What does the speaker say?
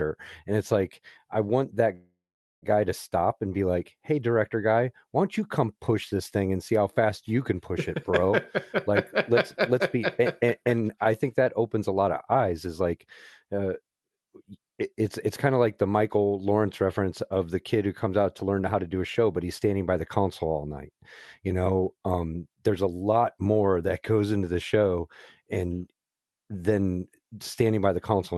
And it's like, I want that guy to stop and be like, "Hey, director guy, why don't you come push this thing and see how fast you can push it, bro?" like, let's let's be. And, and, I think that opens a lot of eyes. Is like, uh, it's it's kind of like the Michael Lawrence reference of the kid who comes out to learn how to do a show, but he's standing by the console all night. You know, um, there's a lot more that goes into the show, and than standing by the console